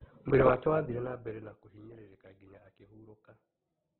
Mwĩrĩ wake wathire na mbere na kuhinyĩrĩka nginya akĩhurũka.